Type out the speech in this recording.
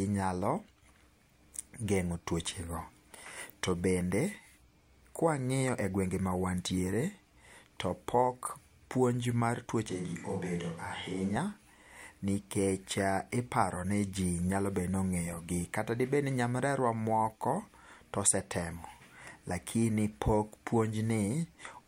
ginyalo geng'o tuoche go ,to bende kwangiyo e gwenge ma wantiere to pok puonj mar tuoche gi obedo ahinya nikech iparo ni ji nyalo bedo ni ong'eyo gi kata debed ni nyamrerwa moko osetemo ahinya lakini pok puonj ni